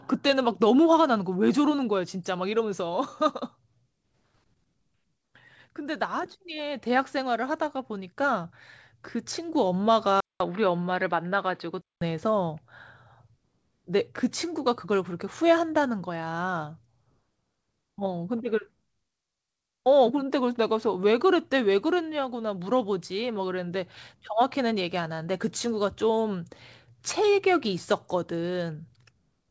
그때는 막 너무 화가 나는 거 왜 저러는 거야 진짜 막 이러면서 근데 나중에 대학 생활을 하다가 보니까 그 친구 엄마가 우리 엄마를 만나가지고 동네에서 내 그 친구가 그걸 그렇게 후회한다는 거야. 어, 근데 그, 어, 근데 그래서 내가 그래서 왜 그랬대? 왜 그랬냐고 나 물어보지? 뭐 그랬는데 정확히는 얘기 안 하는데 그 친구가 좀 체격이 있었거든.